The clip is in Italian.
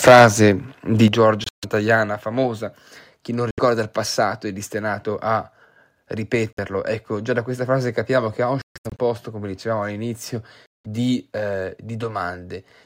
frase di Giorgio Santayana famosa, chi non ricorda il passato è distenato a ripeterlo. Ecco, già da questa frase capiamo che Auschwitz è un posto, come dicevamo all'inizio, di, eh, di domande.